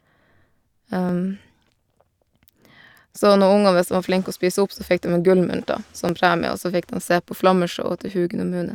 Så noen unger, hvis dem var flink å spise opp så fikk dem en gullmynt, da, som premie, og så fikk dem se på flammeshowet til Hugin og Munin.